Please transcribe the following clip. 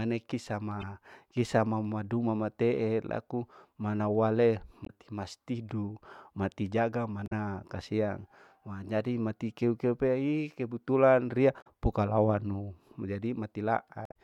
manei kisah ma, hisa mama duma matee laku, mana wale mati mastidu mati jaga mana ana kasiang, haa jadi mati keu keu peai kebetulan riya pukalawanu, jadi mati laau,